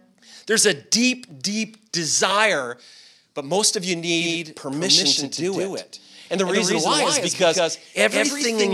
There's a deep, deep desire, but most of you need permission to do it. And the reason why is because everything in